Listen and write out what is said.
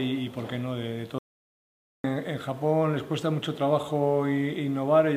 y, por qué no, de, todo En, Japón les cuesta mucho trabajo innovar,